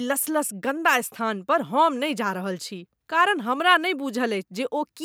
लसलस गन्दा स्थान पर हम नहि जा रहल छी कारण हमरा नहि बूझल अछि जे ओ